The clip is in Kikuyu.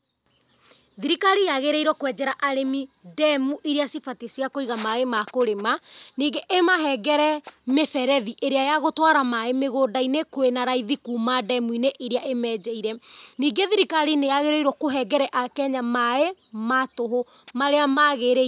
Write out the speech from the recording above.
Thirikari yagĩrĩirwo kwenjera arĩmi ndemu irĩa cĩbatiĩ cia kũiga maaĩ ma kũrĩma. Ningĩ ĩmahengere mĩberethi ĩrĩa ya gũtwara maaĩ mĩgũndainĩ kwĩna raithi kuũma ndemũ-inĩ irĩa ĩmenjeire. Ningĩ thirikari nĩ yagĩrĩirwo kũhengere akenya maaĩ ma tũhũ marĩa magĩrĩire.